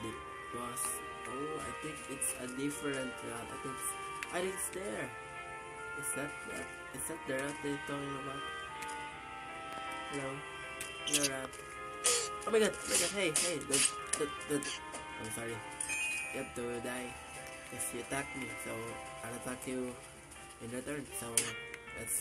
it. Was oh, I think it's a different rat. I think it's, I think it's there. Is that the, is that the rat they're talking about? Hello, no rat. Oh my god! Oh my god! Hey, hey! Don't, I'm sorry. Yep, they will die. Because you attacked me, so I'll attack you in return. So let's